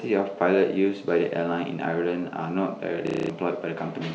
of pilots used by the airline in Ireland are not directly employed by the company